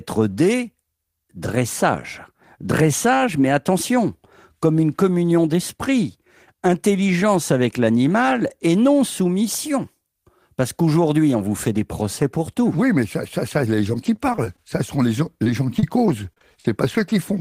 lettre D, dressage. Dressage, mais attention, comme une communion d'esprit intelligence avec l'animal et non soumission. Parce qu'aujourd'hui, on vous fait des procès pour tout. Oui, mais ça, ça, les gens qui parlent, ça sont les gens, les gens qui causent. C'est pas ceux qui font.